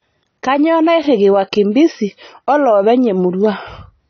Kainyoo nairriki wakimbisi oo loopeny emurua